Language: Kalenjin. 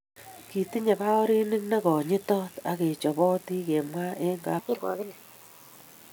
Kitinye baorinik nekonyitot akechopotin kemwa eng kapkirwokini